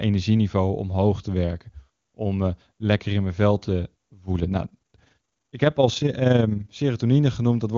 energieniveau omhoog te werken, om lekker in mijn vel te voelen. Nou, ik heb al ehm, serotonine genoemd, dat